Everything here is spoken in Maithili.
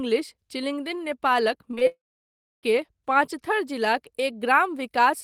इंग्लिश चिलिंगदिन नेपालक मेची अञ्चलके पाँचथर जिलाक एक ग्राम विकास